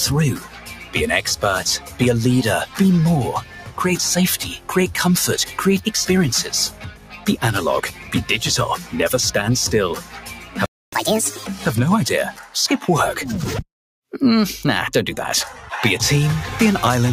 through. Be an expert. Be a leader. Be more. Create safety. Create comfort. Create experiences. Be analog. Be digital. Never stand still. Have ideas? Have no idea. Skip work. Mm, nah, don't do that. Be a team. Be an island.